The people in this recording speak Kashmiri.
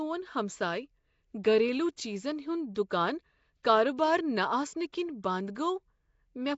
سون ہمسایہ گریلوچیزن ہُنٛد دُکان کاربار نہ آسنہٕ کنۍ بنٛد گوٚو مےٚ